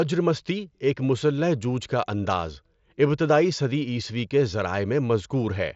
وجرا مستی، ایک مسلح جوجھ کا انداز، ابتدائی صدی عیسوی کے ذرائع میں مذکور ہے۔